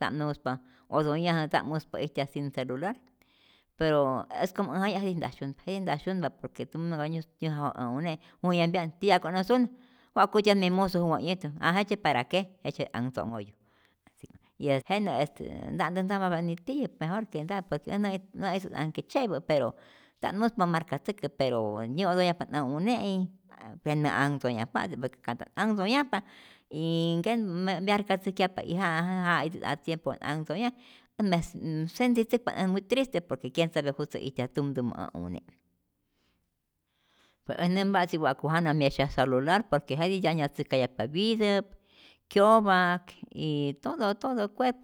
nta'p muspa otonhyajä nta'p muspa ijtyaj sin celular, pero es como äj jaya' jetij nta syunpa, jetij nta syunpa por que tum naka nyäjajo' ä une' jujyampya'n, ti'yajku nä sunu, watyänmi musu juwä yijtu, ah jejtzye para que, jejtzye anhtzo'nhoyu, y de jenä es que nta'ntä ntzajmapya nitiyä, mejor que nta', por que ät nä'ijtu't nä'ijtu't anhke tzye'pä pero nta't muspa marcatzäkä pero nyä'tonhyajpa't äj une'i y pena anhtzonhyajpatzi por que ka'nta't anhtzonyajpa y ken myarcatzujkyajpa y ja' ja itä a tiempo wa't anhtzonyaj nn- sentitzäkpa't äj wit triste, por que quien sabe jutzä ijtyaj tumtumä ä une, pue äj nämpatzi wa'ku jana myesyaj celular por qu jetij dyañatzäjkayajpa wyitäp, kyopak y todo todo cuerpo